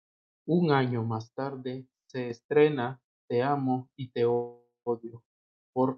Un año más tarde, se estrena "Te amo y te odio... por